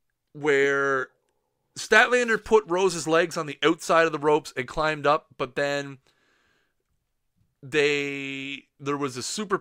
where Statlander put Rose's legs on the outside of the ropes and climbed up, but then they there was a super